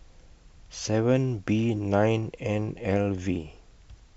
seven B nine N L V